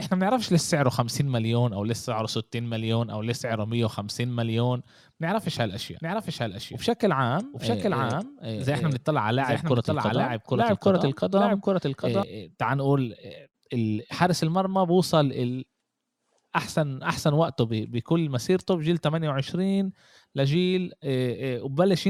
احنا ما بنعرفش لسه سعره 50 مليون او لسه سعره 60 مليون او لسه سعره 150 مليون ما بنعرفش هالاشياء وبشكل عام آه، آه، زي احنا بنطلع على لاعب كره القدم لاعب كره القدم آه، تعال نقول حارس المرمى بوصل احسن احسن وقته بكل مسيرته بجيل 28 لجيل وبلش